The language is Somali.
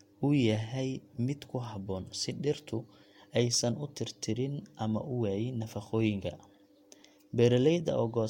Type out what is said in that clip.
uu yahay mid ku habboon si dhirtu aysan u tirtirin ama u waayin nafaqooyinka. Beeraleyda oo